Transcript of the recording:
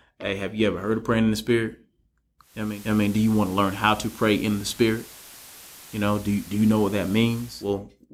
hey, have you ever heard of praying in the spirit? I mean, do you want to learn how to pray in the spirit? You know, do you, do you know what that means? Well,